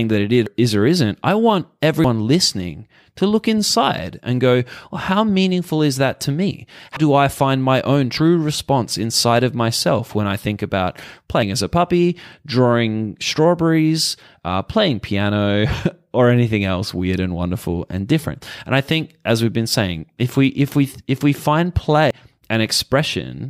that it is or isn't. I want everyone listening to look inside and go, well, how meaningful is that to me? do I find my own true response inside of myself when I think about playing as a puppy, drawing strawberries, uh, playing piano? or anything else weird and wonderful and different. And I think, as we've been saying, if we if we if we find play and expression